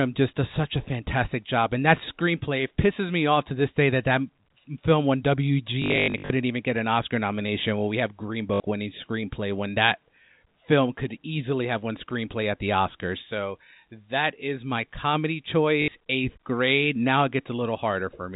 just does such a fantastic job. And that screenplay it pisses me off to this day that that film won WGA and it couldn't even get an Oscar nomination. Well, we have Green Book winning screenplay when that film could easily have won screenplay at the Oscars. So that is my comedy choice, eighth grade. Now it gets a little harder for me